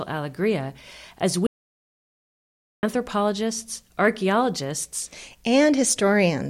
Alegria, as we anthropologists, archaeologists, and historians